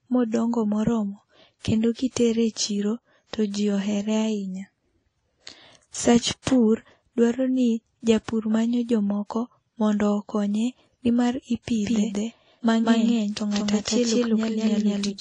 ma odongo mo oromo kendo ki itero e chiro to ji ohere ahinya. Sach pur dwaro ni japur manyo jomoko mondo okonye ni mar ipidhe mang'eny to ng'at achiel ok nyal nyalo tijno,